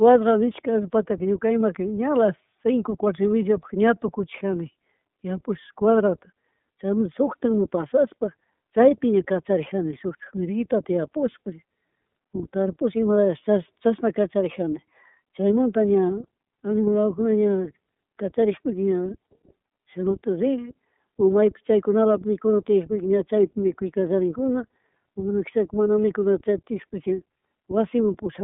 Cuadra nishka allpataka ñuka ima ñala cinco, cuatro y media pagka ña tukuchijani yapush cuadrata chaymun shuktamun pasaspa chaypu kacharijarkani shuktik mirguitata yapush o tarpush imayalash chashna kacharijani, chaymanta ña animal wawa ña kacharikpika ña rick o maypi chaykunalapi mikuna tiyakpika ña chaypi mikuyta kallarinkuna o mana kashaka mana mikudor chaytipika wasimun pushamush,